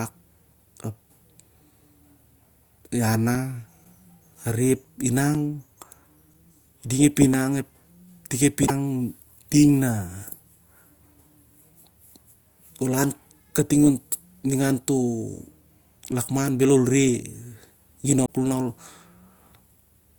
ap iah na areh ep inang na itik ep inang nah, ol lan kating a n ningan toh lakman bhel ol rehi i ginom khol na